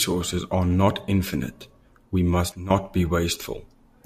resources are not infinite, we must not be wasteful.